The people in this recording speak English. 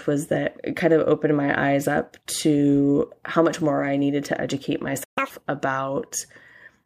was that it kind of opened my eyes up to how much more I needed to educate myself about